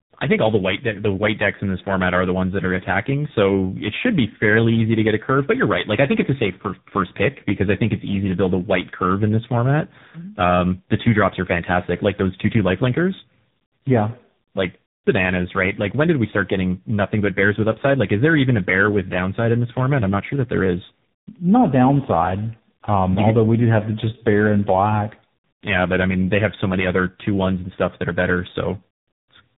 I think all the white de- the white decks in this format are the ones that are attacking, so it should be fairly easy to get a curve. But you're right; like I think it's a safe per- first pick because I think it's easy to build a white curve in this format. Mm-hmm. Um, the two drops are fantastic, like those two two life linkers. Yeah, like bananas, right? Like, when did we start getting nothing but bears with upside? Like, is there even a bear with downside in this format? I'm not sure that there is. Not downside. Um, although we do have the just bear and black. Yeah, but I mean, they have so many other two ones and stuff that are better. So it's